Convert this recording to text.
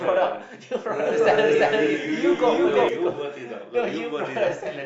no you you you no no you vote it out no you vote it out